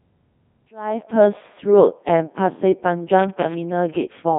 Nanyang Drive Peirce Road and Pasir Panjang Terminal Gate Four